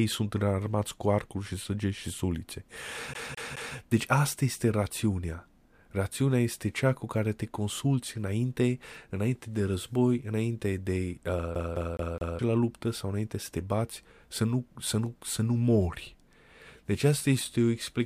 sunt înarmați cu arcuri și săgeți și sulițe. Deci asta este rațiunea. Rațiunea este cea cu care te consulți înainte, înainte de război, înainte de uh, la luptă sau înainte să te bați, să nu, să nu, să nu mori. Deci asta este o